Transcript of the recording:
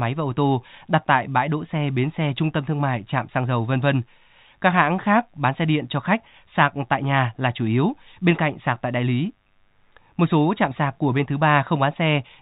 máy và ô tô đặt tại bãi đỗ xe, bến xe, trung tâm thương mại, trạm xăng dầu vân vân. Các hãng khác bán xe điện cho khách sạc tại nhà là chủ yếu, bên cạnh sạc tại đại lý. Một số trạm sạc của bên thứ ba không bán xe